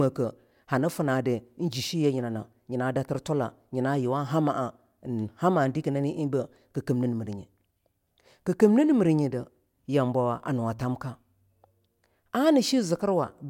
wumekere ani finna di eing jii sheye yina na nyina datir tulla nyina yu wan hamma a hama deki nani eing bine, kii kimnin mir nyide yambo a nuwa thamka ana she zikirwa